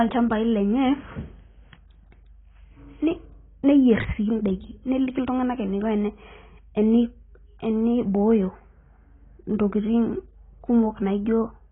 ilchampai lenye neyier sii daikin. neliki iltunganak eniko enibooyo ntokitin kumok naijo